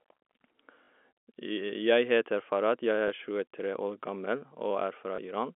Jeg heter Farad, jeg er tjuetre år gammel og er fra Iran.